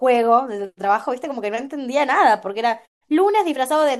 juego del trabajo, ¿viste? Como que no entendía nada, porque era lunes disfrazado de